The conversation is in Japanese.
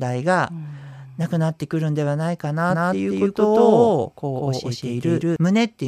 題がなくなってくるんではないかなっていうことをこう教えている胸って